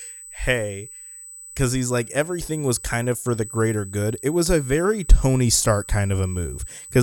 "Hey, because he's like everything was kind of for the greater good. It was a very Tony Stark kind of a move because